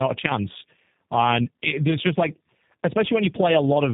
not a chance. And it, there's just like especially when you play a lot of